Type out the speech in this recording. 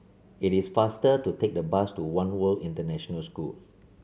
it is faster to take the bus to One World International School